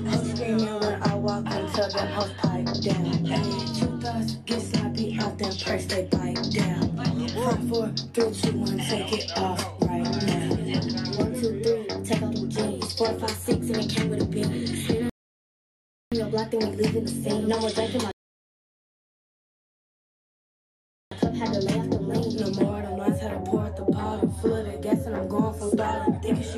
till them hoes pipe down. Hey, two thugs get sloppy out that price they bite down. Four, four, three, two, one, take it off right now. One, two, three, take out them jeans. Four, five, six, and it came with a beam. Spin on your block, then we in the scene. No more drinking, my cup had to lay off the No more, the lines had to pour at the bottom. Full of the gas, and I'm going for bottle. Thinking she